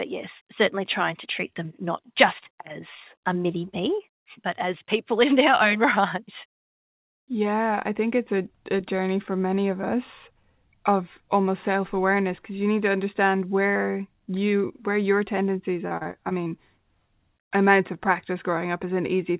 But yes, certainly trying to treat them not just as a mini me, but as people in their own right. Yeah, I think it's a, a journey for many of us of almost self awareness because you need to understand where you where your tendencies are. I mean, amounts of practice growing up is an easy